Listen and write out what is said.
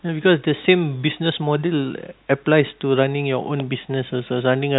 no because the same business model applies to running your own business also running